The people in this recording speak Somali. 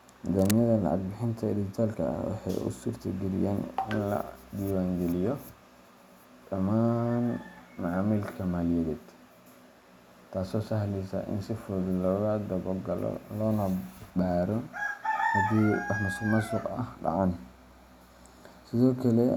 nidaamyada lacag bixinta ee dijitaalka ah waxay u suurtageliyaan in la diiwaangeliyo dhammaan macaamilka maaliyadeed, taasoo sahleysa in si fudud loo daba galo loona baaro haddii wax musuqmaasuq ah dhacaan. Sidoo kale,